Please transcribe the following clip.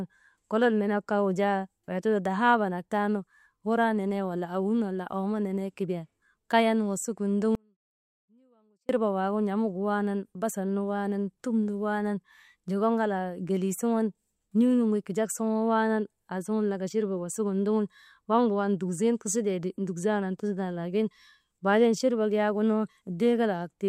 kolol nenegu kaa yaatu dahaaba nat taanu, wuraa nenee wala owun, wala oomo nenee kidiyan kayan wasigin ndoŋun, churbak waagu n̰amugu waanan, basal nu waanan, tum nu waanan, joko ŋalaa gelii suŋun, n̰uunugu kijak suŋun waanan, aasuŋun laka churbagu wasigin ndoŋun waŋ gu kaa nduk zin tusitee ti duk zandaan tusitan laakin, baaden churbak yaagunu dee kelek wak tii